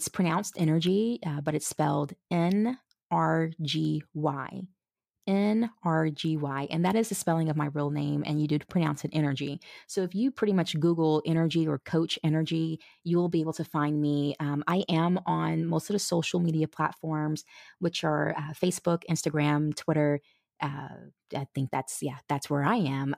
it's pronounced energy, uh, but it's spelled N R G Y. N R G Y, and that is the spelling of my real name, and you do pronounce it Nrgy. So if you pretty much Google Nrgy or coach energy, you will be able to find me. Um, I am on most of the social media platforms, which are uh, Facebook, Instagram, Twitter. Uh, I think that's, yeah, that's where I am.